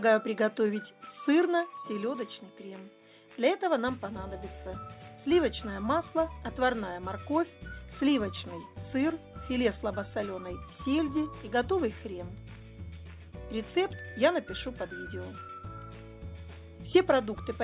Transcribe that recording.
приготовить сырно-селедочный крем. Для этого нам понадобится сливочное масло, отварная морковь, сливочный сыр, филе слабосоленой сельди и готовый хрен. Рецепт я напишу под видео. Все продукты по